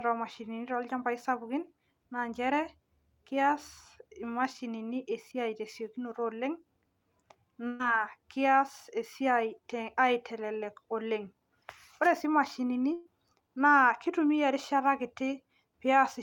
omashinini tolchambai sapukin naa nchere kias imashinini esiai tesiokinoto oleng naa kias esiai aitelelek oleng ore sii imashinini naa kitumia erishata kiti piasishore